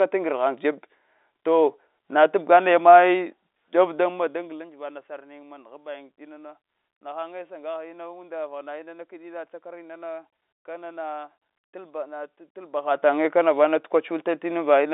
ta ngra ghan jeb to natabga nayama a inajeb tangli angwa nasor nayin nchanma nghftabaym tinana nchannye sangash ina unila vaghana ina kdi tsakarl nana kamana labba nata labba tachanye vana to kwachutai tina